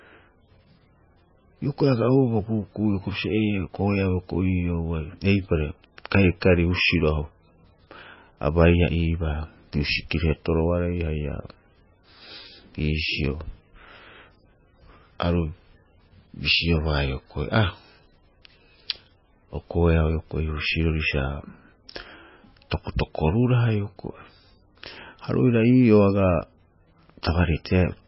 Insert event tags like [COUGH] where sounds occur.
Hioko'i aga oubaa bo ku'uku'u hioko'i bisio, ee okoeau hioko'i ii'oo ubai eipare, kaerikaeri husiroo aho [HESITATION] abaia ibaa miusiki reetoroarei haia iisio. Aru bisiobaa hioko'i, a, o okoeau hioko'i husirori sa, tokotokoruraa hioko'i. Ha oru oiraa ii'oo aga tabari teae [HESITATION]